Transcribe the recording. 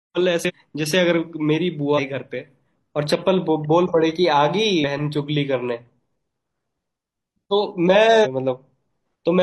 ऐसे जैसे अगर मेरी बुआ घर पे और चप्पल बो, बोल पड़े कि आ गई बहन चुगली करने तो मैं मतलब तो मैं